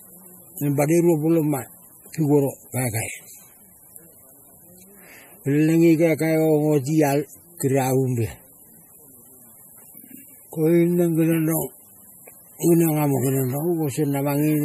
neng banoi rovoloma-a pi guoro kaikai. Peleng neng nge kai kai omo oti al teria-vu mbea. Koiung neng geniong rong, geniong amo geniong rong-o kosong namange